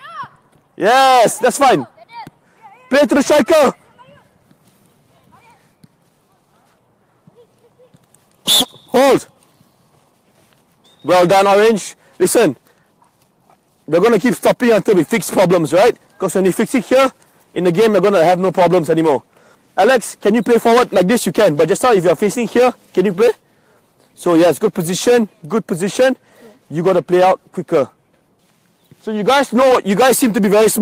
Yes, that's fine. Play to the striker. Hold. Well done, Orange. Listen, we're going to keep stopping until we fix problems, right? Because when we fix it here, in the game, we're going to have no problems anymore. Alex, can you play forward like this? You can, but just now, if you're facing here, can you play? So yes, good position, good position. You got to play out quicker. So you guys know, you guys seem to be very